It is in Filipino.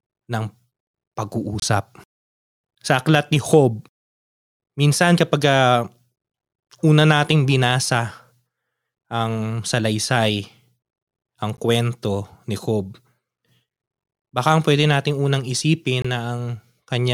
ng pag-uusap. Sa aklat ni Hob, minsan kapag uh, una nating binasa ang salaysay, ang kwento ni Hob, baka ang pwede nating unang isipin na ang kanyang